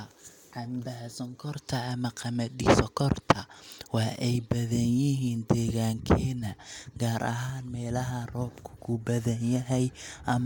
canbaha sonkorta ama qamadi sonkorta waa ay badan yihiin deegaankeena, gaar ahaan meelaha roobku ku badan yahay ama